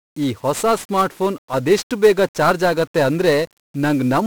ಈ ಹೊಸ ಸ್ಮಾರ್ಟ್ಫೋನ್ ಅದೆಷ್ಟ್ ಬೇಗ ಚಾರ್ಜ್ ಆಗತ್ತೆ ಅಂದ್ರೆ ನಂಗ್